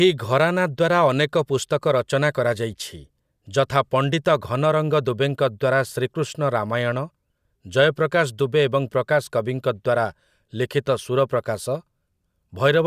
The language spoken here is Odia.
ଘରାନା ଦ୍ୱାରା ଅନେକ ପୁସ୍ତକ ରଚନା କରାଯାଇଛି, ଯଥା, ପଣ୍ଡିତ ଘନ ରଙ୍ଗ ଦୁବେଙ୍କ ଦ୍ଵାରା ଶ୍ରୀ କୃଷ୍ଣ ରାମାୟଣ, ଜୟ ପ୍ରକାଶ ଦୁବେ ଏବଂ ପ୍ରକାଶ କବିଙ୍କ ଦ୍ୱାରା ଲିଖିତ ସୁରପ୍ରକାଶ,